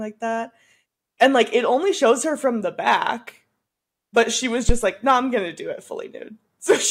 like that. And like it only shows her from the back, but she was just like, "No, nah, I'm gonna do it fully nude." So she